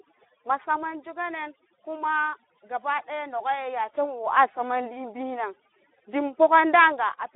masaman zeganan yake mwo ageren lebenen de pugan gabadaya danga wopen